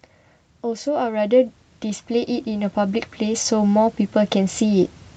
also I'd rather display it in a public place so more people can see it